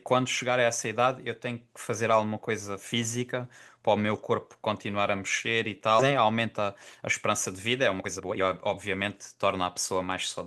quando chegar a essa idade eu tenho que fazer alguma coisa física para o meu corpo continuar a mexer e tal, dizem, aumenta a esperança de vida, é uma coisa boa e ob- obviamente torna a pessoa mais